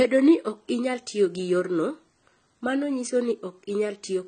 Bedo ni ok inyal tiyo gi yorno, mano nyiso ni ok inyal tiyo